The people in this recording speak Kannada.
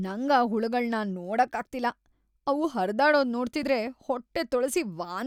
ನಂಗ್ ಆ ಹುಳಗಳ್ನ ನೋಡಕ್ ಆಗ್ತಿಲ್ಲ; ಅವು ಹರ್ದಾಡೋದ್‌ ನೋಡ್ತಿದ್ರೆ ಹೊಟ್ಟೆ ತೊಳ್ಸಿ ವಾಂತಿ